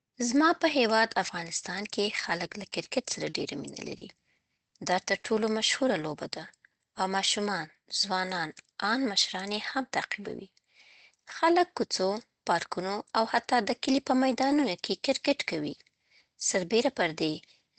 زما په هیواد افغانستان کې خلک له کرکټ سره ډېره مینه لري. دا تر ټولو مشهوره لوبه ده، او ماشومان، ځوانان، آن مشران یې هم تعقیبوي. خلک کوڅو، پارکونو او حتی د کلي په میدانونو کې کرکټ کوي. سربېره پر دې،